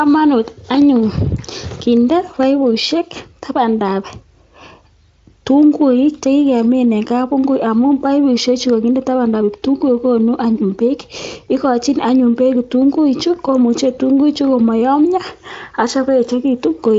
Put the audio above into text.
kamanut anyun kinde baibushek tabandab kitunguik chekikemin en kabingui amun baibushek chekakinde taban en kitunguik ikachin anyin bek kitunguik Chu komayamia akoyechekitun